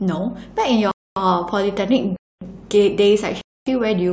no back in your polytechnic day days actually where do you